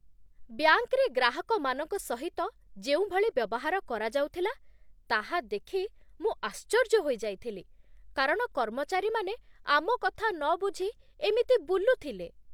ବ୍ୟାଙ୍କରେ ଗ୍ରାହକମାନଙ୍କ ସହିତ ଯେଉଁଭଳି ବ୍ୟବହାର କରାଯାଉଥିଲା, ତାହା ଦେଖି ମୁଁ ଆଶ୍ଚର୍ଯ୍ୟ ହୋଇଯାଇଥିଲି, କାରଣ କର୍ମଚାରୀମାନେ ଆମ କଥା ନବୁଝି ଏମିତି ବୁଲୁଥିଲେ।